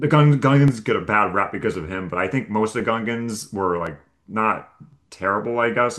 the Gung Gungans get a bad rap because of him, but I think most of the Gungans were like not terrible, I guess.